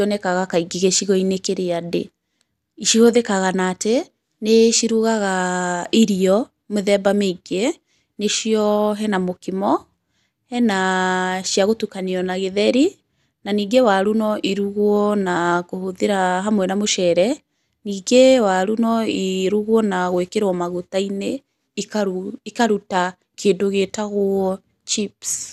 cionekaga kaingĩ gĩcigo-inĩ kĩrĩa ndĩ, cihũthĩkaga na atĩ, nĩ cirugaga irio mĩthemba mĩingĩ nĩ cio, hena mũkimo, hena cia gũtukanio na gĩtheri, na ningĩ waru no irugwo na kũhũthĩra hamwe na mũcere, ningĩ waru no irugwo na gũĩkĩrwo maguta-inĩ, ikaruta kĩndũ gĩĩtagwo chips.